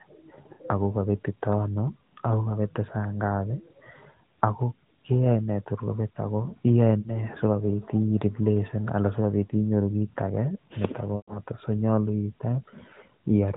ak ko kobetito anoo ak ko kobete saa ngapi ak ko keyoene kotor kobet ak ko iyoene siriplesen anan sikobit inyoru kiit akee netokonoton so nyolu iteb